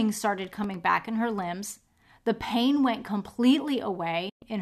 started coming back in her limbs. The pain went completely away in